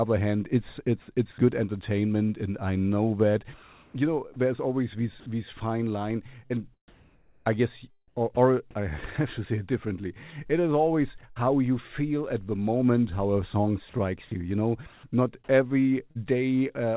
other hand, it's it's it's good entertainment, and I know that. You know, there's always this this fine line, and I guess or, or, I have to say it differently. It is always how you feel at the moment, how a song strikes you. You know, not every day uh,